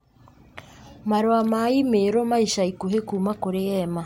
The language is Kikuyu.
Marũa ma i-mīrū ma ica ikuhĩ kuuma kũrĩ Emma